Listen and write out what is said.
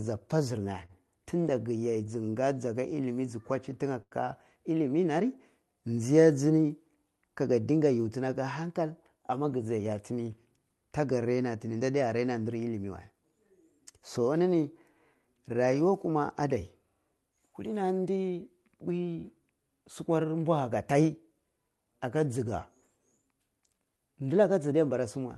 ja pazir nya tun da gi yai jin ga jaga illimi ji kwajini tinya aka illimi nari nyi ah gi ni ka ga din gay u ti ni aka hankal amma gi ja yartini ta ga ta mina tini nda ta raina dir illimi wei so ini ni rayuwa kuma adai kulini ahani tip u sukwar ambuha ka tai aka gika ndilaka jada ninpara sim wei